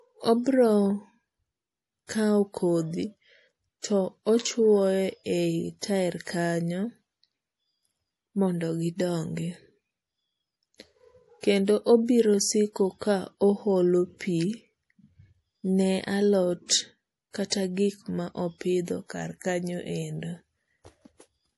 Obiro kawo kodhi to chuoye e i tail kanyo mondo mi gi dongi kendo obiro siko ka oholo pi ne alot kata gik ma opidho kar kanyo endo.